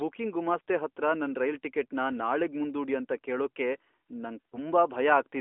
Booking ಗುಮಾಸ್ತೆ ಹತ್ರ ನನ್ ರೈಲ್ ಟಿಕೆಟ್ನ ನಾಳೆಗ್ ಮುಂದೂಡಿ ಅಂತ ಕೇಳೋಕ್ಕೆ ನಂಗ್ ತುಂಬಾ ಭಯ ಆಗ್ತಿದೆ.